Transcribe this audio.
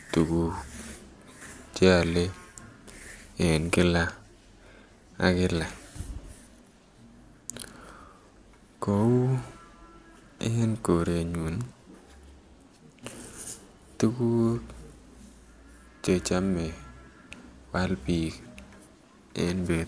tuguk che ole en Kila ak Kila. Kouu en korenyun ii, tuguk che chome kwal biik en